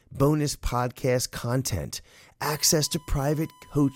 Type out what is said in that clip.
bonus podcast content, access to private coaching